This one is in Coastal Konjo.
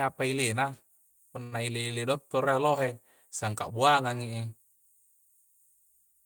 i apa ilina punna ili-ili dottoro a lohe sangka buangangi